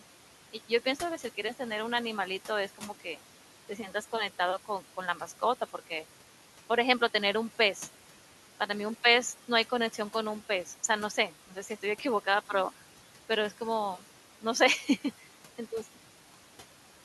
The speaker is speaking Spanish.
Y yo pienso que si quieres tener un animalito es como que te sientas conectado con, con la mascota, porque, por ejemplo, tener un pez, para mí un pez, no hay conexión con un pez. O sea, no sé, no sé si estoy equivocada, pero, pero es como, no sé. Entonces,